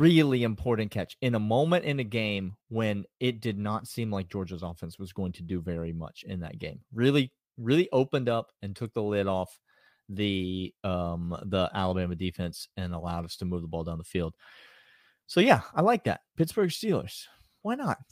really important catch in a moment in a game when it did not seem like Georgia's offense was going to do very much in that game. Really, really opened up and took the lid off the um the Alabama defense and allowed us to move the ball down the field. So yeah, I like that. Pittsburgh Steelers. Why not?